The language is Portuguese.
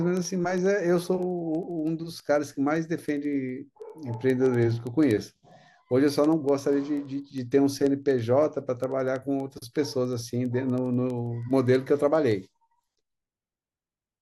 ou menos assim, mas é, eu sou o- um dos caras que mais defende empreendedorismo que eu conheço. Hoje eu só não gostaria de, de, de ter um CNPJ para trabalhar com outras pessoas assim, de- no, no modelo que eu trabalhei.